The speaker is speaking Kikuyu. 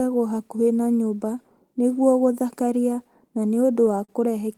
hakuhĩ na nyumba nĩcio gũthakaria na nĩ ũndũ wa kũrehe